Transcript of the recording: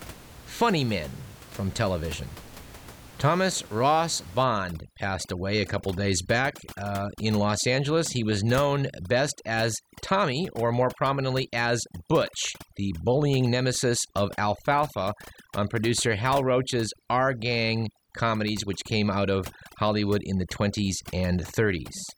funny men from television. Thomas Ross Bond passed away a couple days back uh, in Los Angeles. He was known best as Tommy, or more prominently as Butch, the bullying nemesis of Alfalfa on producer Hal Roach's Our Gang comedies, which came out of Hollywood in the 20s and 30s.